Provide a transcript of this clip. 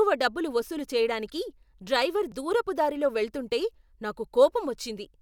డబ్బులు వసూలు చెయ్యడానికి డ్రైవర్ దూరపు దారిలో వెళ్తుంటే నాకు కోపం వచ్చింది.